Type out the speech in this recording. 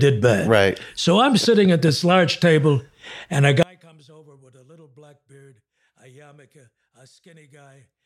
did bad. Right. So I'm sitting at this large table and a guy comes over with a little black beard, a yarmulke, a skinny guy,